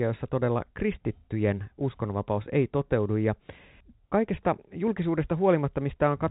joissa todella kristittyjen uskonvapaus ei toteudu ja Kaikesta julkisuudesta huolimatta, mistä on